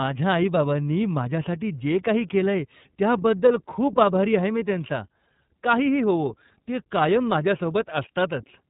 माझ्या आई बाबांनी माझ्यासाठी जे काही केलंय त्याबद्दल खूप आभारी आहे मी त्यांचा. काहीही होवो, ते कायम माझ्या सोबत असतातच.